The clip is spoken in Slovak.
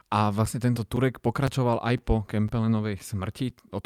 A vlastne tento Turek pokračoval aj po Kempelenovej smrti.